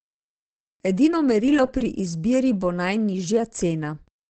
Edino merilo pri izbiri bo najnižja cena.